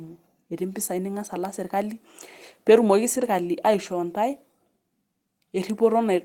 etii mpisai ningasa alak serkali petumoki serkali aishoo ntae eripoto